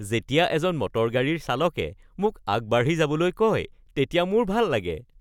যেতিয়া এজন মটৰ-গাড়ীৰ চালকে মোক আগবাঢ়ি যাবলৈ কয়, তেতিয়া মোৰ ভাল লাগে